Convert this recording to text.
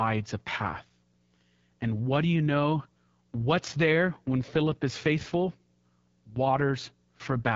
provides a path. And what do you know? What's there when Philip is faithful? Waters for